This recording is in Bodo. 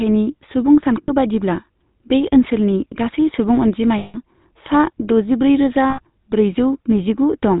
मायथाइनि सुबुं सानखो बादिब्ला बे ओनसोलनि गासै सुबुं अनजिमाया सा दजिब्रैरोजा ब्रैजौ नैजिगु दं।